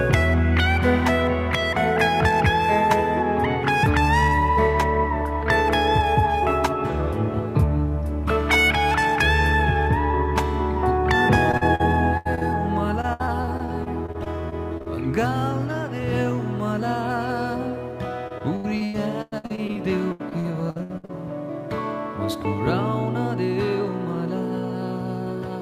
गाउन देऊ मलाई उरिल्याइदेऊ केवल मुस्कुराउन देऊ मलाई